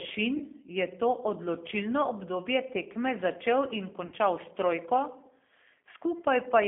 Jeršin je to odločilno obdobje tekme začel in končal s trojko, skupaj pa